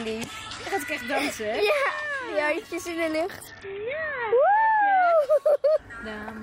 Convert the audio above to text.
lief. Je gaat ik echt dansen, hè? Ja, die in de lucht. Ja, Woe!